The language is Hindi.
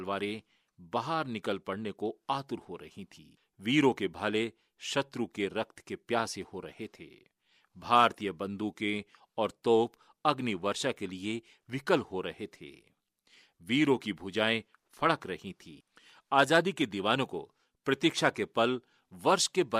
तलवारें बाहर निकल पड़ने को आतुर हो रही थी वीरों के भाले शत्रु के रक्त के प्यासे हो रहे थे भारतीय बंदूकें और तोप अग्नि वर्षा के लिए विकल हो रहे थे वीरों की भुजाएं फड़क रही थी आजादी के दीवानों को प्रतीक्षा के पल वर्ष के